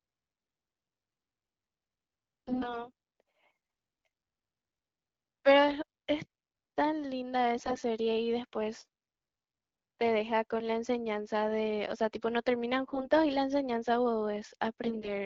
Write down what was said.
No, pero es, es tan linda esa serie y después te deja con la enseñanza de, o sea, tipo no terminan juntos y la enseñanza wow, es aprender